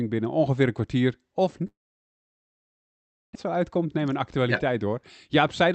binnen ongeveer een kwartier. Of net zo uitkomt, nemen we een actualiteit door. Jaap Seidel